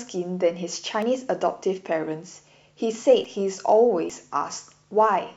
skin than his Chinese adoptive parents he said he is always asked why